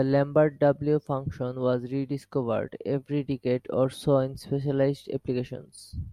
Lambert W function was "re-discovered" every decade or so in specialized applications.